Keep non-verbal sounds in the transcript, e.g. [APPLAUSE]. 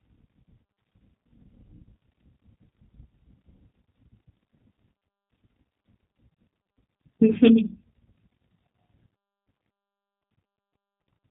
[LAUGHS]